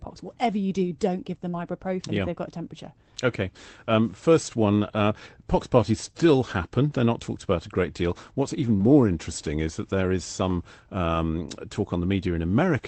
whatever you do, don't give them ibuprofen yeah. if they've got a temperature. Okay. Um, first one uh, pox parties still happen. They're not talked about a great deal. What's even more interesting is that there is some um, talk on the media in America